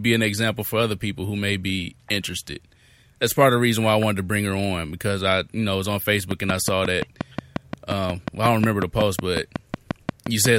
be an example for other people who may be interested. That's part of the reason why I wanted to bring her on because I, you know, was on Facebook and I saw that. Um, well, I don't remember the post, but you said